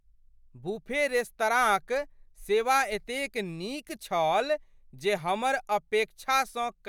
buffet रेस्तराँक सेवा एतेक नीक छल जे हमर अपेक्षासँ